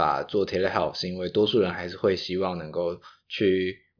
法做 telehealth，是因为多数人还是会希望能够去